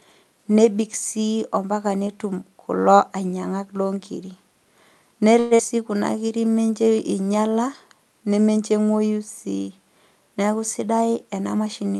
nebik sii ombaka netum kulo ainyang'ak loo nkirik, neret sii kuna kiri mincho einyala nemencho eng'uoyu sii neaku sidai ena mashini